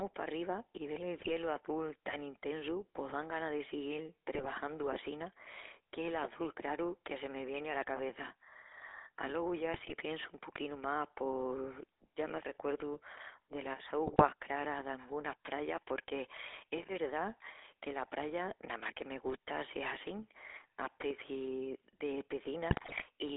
parriba i vel el cielu azul tan intesu pos dan ganas de siguil trebajandu assina qu'es el azul craru que se me vieni ala cabeça. Alogu ya si piensu un poquinu más pos ya me recuerdu delas auguas craras d'angunas prayas porque es verdá que la praya namás que me gusta si es assín aspeci de pecina i